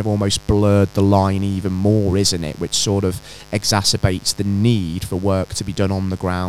of almost blurred the line even more, isn't it? Which sort of exacerbates the need for work to be done on the ground